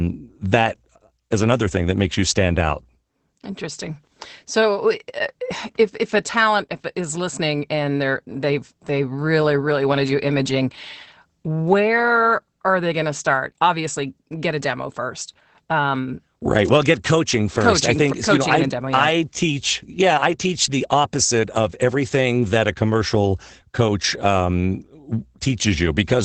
that is another thing that makes you stand out. Interesting. So, uh, if if a talent is listening and they're they they really really want to do imaging, where are they going to start? Obviously, get a demo first. Um, Right. Well, get coaching first. Coaching, I think coaching you know, I, demo, yeah. I teach. Yeah, I teach the opposite of everything that a commercial coach um, teaches you because